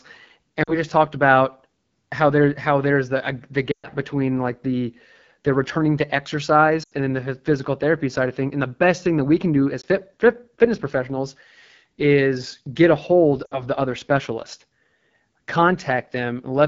and we just talked about how there how there's the uh, the gap between like the the returning to exercise and then the physical therapy side of thing. And the best thing that we can do as fit, fit fitness professionals is get a hold the other specialist contact them and let